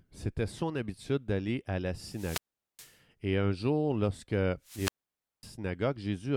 c'était son habitude d'aller à la Et un jour, lorsqu'il synagogue, Jésus